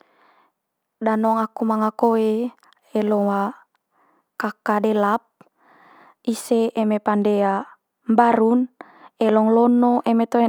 Danong aku manga koe lelo kaka delap ise eme pande mbaru'n elong lono eme toe'n